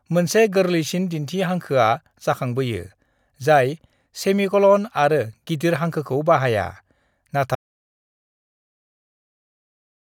मोनसे गोरलैसिन दिन्थि हांखोआ जाखांबोयो, जाय सेमिक'लन आरो गिदिर हांखोखौ बाहाया, नाथाय